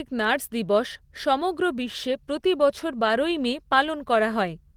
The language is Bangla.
নার্স দিবস সমগ্র বিশ্বে প্ৰতিবছর বারোই মে পালন করা হয়।